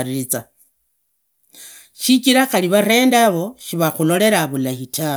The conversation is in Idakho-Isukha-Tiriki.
shichira khari varende yavo shivakhulolera vulai tawe